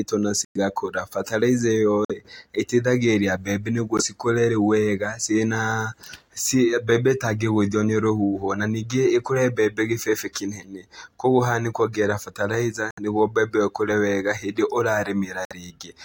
na cigakũra bataraitha ĩyo-ĩ ĩteithagĩrĩria mbembe nĩguo cikũre rĩu wega cirĩ naa mbembe ĩtangĩgũithio nĩ rũhuho. Na, ningĩ ĩkũre mbembe gĩbebe kĩnene, kuoguo haha nĩ kuongerera bataraitha nĩguo mbembe ĩyo ĩkũre wega hĩndĩ ĩyo ũrarĩmĩra rĩngĩ